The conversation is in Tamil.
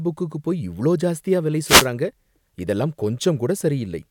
புக்குக்கு போய் இவ்ளோ ஜாஸ்தியா விலை சொல்றாங்க, இதெல்லாம் கொஞ்சம் கூட சரி இல்லை